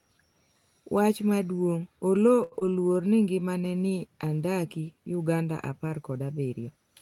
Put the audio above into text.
wach maduong' : Oloo oluor ni ngimane ni e andaki Uganda apr kod abiriyo